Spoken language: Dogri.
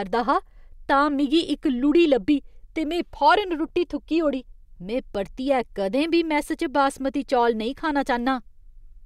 'रदा हा, तां मिगी इक लुढ़ी लब्भी ते में फौरन रुट्टी थुक्की ओड़ी। में परतियै कदें बी मैस्स च बासमती चौल नेईं खाना चाह्न्नां।